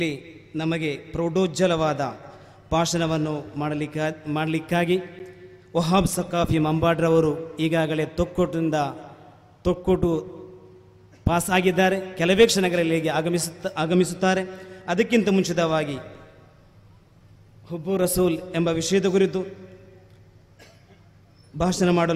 ನಮಗೆ ಪ್ರೌಢೋಜ್ವಲವಾದ ಭಾಷಣವನ್ನು ಮಾಡಲಿಕ್ಕೆ ಮಾಡಲಿಕ್ಕಾಗಿ ವಹಾಬ್ ಸಕಾಫಿ ಮಂಬಾಡ್ರವರು ಈಗಾಗಲೇ ತೊಕ್ಕೋಟಿನಿಂದ ತೊಕ್ಕೋಟು ಪಾಸ್ ಆಗಿದ್ದಾರೆ ಕೆಲವೇ ಕ್ಷಣಗಳಲ್ಲಿ ಹೀಗೆ ಆಗಮಿಸುತ್ತ ಆಗಮಿಸುತ್ತಾರೆ ಅದಕ್ಕಿಂತ ಮುಂಚಿತವಾಗಿ ಹುಬ್ಬು ರಸೂಲ್ ಎಂಬ ವಿಷಯದ ಕುರಿತು ಭಾಷಣ ಮಾಡಲು